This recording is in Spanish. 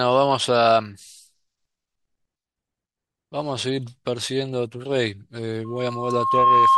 vamos a, vamos a seguir persiguiendo a tu rey. Eh, voy a mover la torre